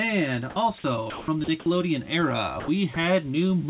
And also, from the Nickelodeon era, we had new